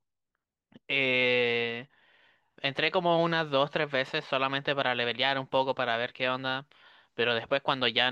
eh, entré como unas dos, tres veces solamente para levelear un poco, para ver qué onda, pero después cuando ya